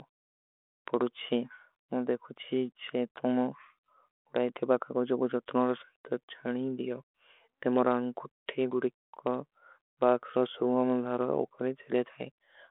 ପରୁଛୀ।